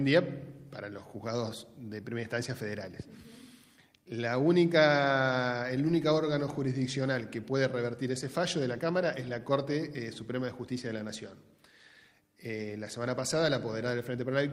día para los juzgados de primera instancia federales el único órgano jurisdiccional que puede revertir ese fallo de la Cámara es la Corte eh, Suprema de Justicia de la Nación. Eh, la semana pasada, la poderada del Frente para la